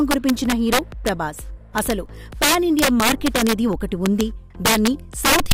కురిపించిన hero Prabhas అసలు pan India market అనేది ఒకటి ఉంది దాన్ని సౌత్